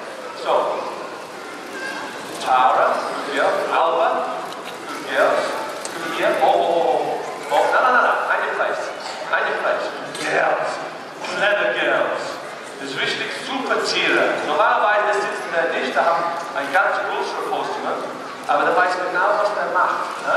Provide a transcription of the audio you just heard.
So. Tara, ja, Alba, ja, hier, oh, oh, oh, oh, nein, oh, nein, nein, eine Place, eine Place. Girls, clever girls. Das ist wichtig, super Ziele. Normalerweise sitzen wir nicht, da haben ein ganz großes Post ne? aber da weiß man genau, was man macht.